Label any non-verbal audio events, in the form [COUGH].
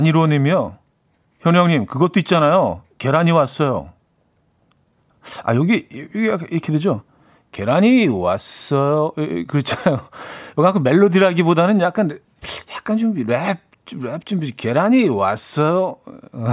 안일로님이요 현영님, 그것도 있잖아요. 계란이 왔어요. 아, 여기, 여기 이렇게 되죠? 계란이 왔어요. 예, 예, 그렇잖아요. 여기 [LAUGHS] 약간 그 멜로디라기보다는 약간, 약간 좀 랩, 랩 좀, 계란이 왔어요. [LAUGHS]